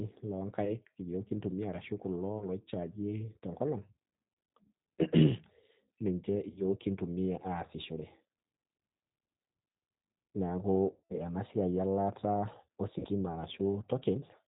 loonkaek yiok kintumiya ashu kulo lochagi tenkolong ,ninche yiok kintumiya aasishore .neeku ena siai elaata ositima ashu tokens